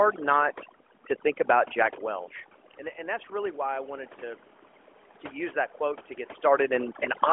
not to think about Jack Welch. And, and that's really why I wanted to to use that quote to get started and and